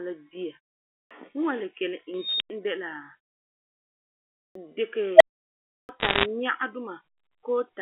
la dia. Hu wan le kelum se'em de la dikɛ tari nyaga duma koo